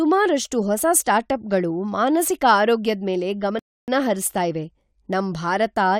ಸುಮಾರಷ್ಟು ಹೊಸ ಸ್ಟಾರ್ಟಪ್‌ಗಳು ಮಾನಸಿಕ ಆರೋಗ್ಯದ್ಮೇಲೆ ಗಮನ ಹರಿಸ್ತಾ ಇವೆ! ನಮ್ ಭಾರತ